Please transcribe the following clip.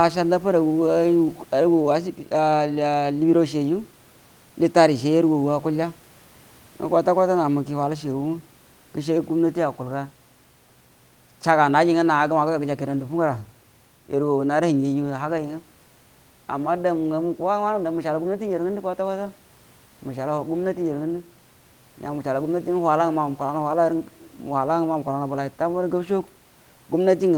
ashal dafaragu ga ariga asibiti a-a-libiro shiyoyu litari shiyai jaru gagu akulya kwata-kwata namu ki wala shigagu nafa gsh gumnati akulga shga naji naga nugu naira hingi yiju hagai nga amma dawungamu kukawa gwara wanungə damma mushalau gumnati jarə ngəndə kwata-kwata mushaldu gumnatijarə ngundə nga musha lau gumnati nga wala ngə mau mukalanau wala yarə-wala ngə mau mukulanau bəlagu tab barə gausho gumnati ngə